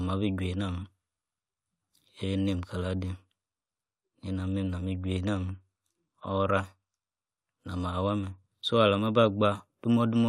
abi-jueing meh, einins kala-adım, neina ria nami-chucina meh, orah, nah-mah wah meh, so-alama bu gba dumor-dumor,